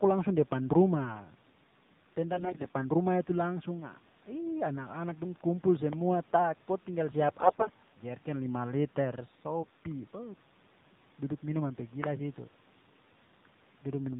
langsung depan rumah. Tenda naik depan rumah itu langsung, ih, anak-anak dong kumpul semua ko tinggal siap apa? Jerigen lima liter, sopi, beuh, duduk minum sampai gila situ. Duduk minum